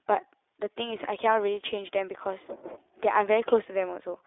but the thing is I cannot really change them because that I very close to them also